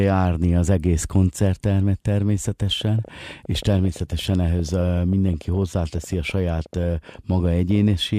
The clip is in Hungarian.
járni az egész koncerttermet természetesen, és természetesen ehhez mindenki hozzáteszi a saját maga egyéniségét,